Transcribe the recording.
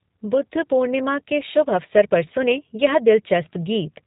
बुद्ध पूर्णिमा के शुभअवसर पर सुनें यह दिलचस्प गीत।